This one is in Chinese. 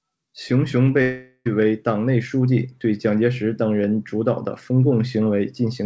熊雄被举为党团书记，对蒋介石等人主导的分共行为进行